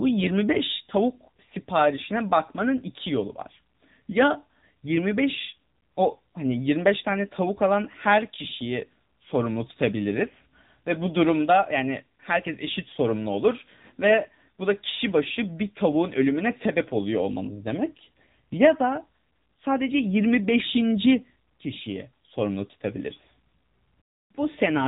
bu 25 tavuk siparişine bakmanın iki yolu var. Ya 25 o hani 25 tane tavuk alan her kişiyi sorumlu tutabiliriz ve bu durumda yani herkes eşit sorumlu olur ve bu da kişi başı bir tavuğun ölümüne sebep oluyor olmanız demek. Ya da sadece 25. kişiyi sorumlu tutabiliriz. Bu